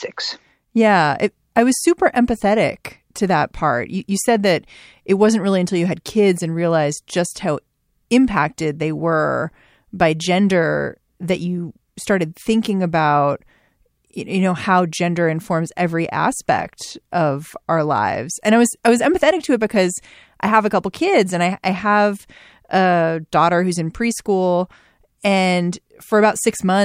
six. Yeah. It, I was super empathetic to that part. You, you said that it wasn't really until you had kids and realized just how impacted they were by gender that you started thinking about you know how gender informs every aspect of our lives and i was i was empathetic to it because i have a couple kids and i, I have a daughter who's in preschool and for about six